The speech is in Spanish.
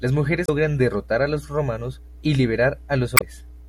las mujeres logran derrotar a los romanos y liberar a los hombres.